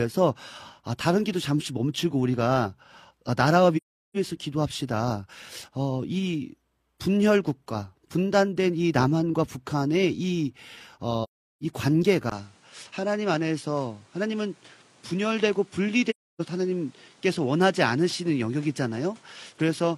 그래서 아 다른 기도 잠시 멈추고 우리가 아, 나라와 위해서 기도합시다. 어이 분열 국가 분단된 이 남한과 북한의 이, 어, 이 관계가 하나님 안에서, 하나님은 분열되고 분리되는 것을 하나님께서 원하지 않으시는 영역이잖아요. 그래서